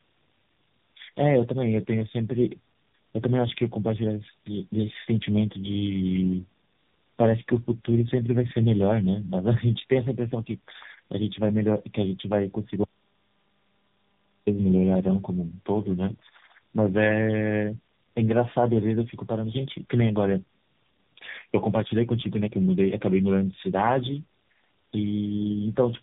É, eu também, eu tenho sempre. Eu também acho que eu compartilho desse, desse sentimento de parece que o futuro sempre vai ser melhor, né? Mas a gente tem essa impressão que a gente vai melhor, que a gente vai conseguir coisas melhorarão como um todo, né? Mas é, é engraçado, às vezes eu fico parando, gente, que nem agora, eu compartilhei contigo, né, que eu mudei, acabei mudando de cidade, e então, tipo,